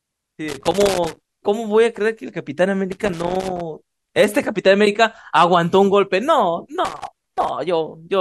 Sí, de ¿Cómo, cómo voy a creer que el Capitán América no... Este Capitán América aguantó un golpe. No, no, no, yo, yo